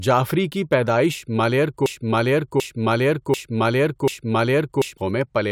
جعفری کی پیدائش ملیرکوٹلا علاقوں میں پلے